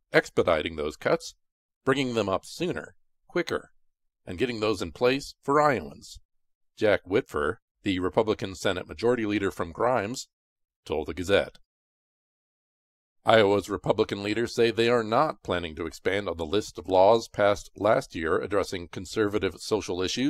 expediting those cuts, bringing them up sooner, quicker, and getting those in place for Iowans. Jack Whitver, the Republican Senate Majority Leader from Grimes, told the Gazette. Iowa's Republican leaders say they are not planning to expand on the list of laws passed last year addressing conservative social issues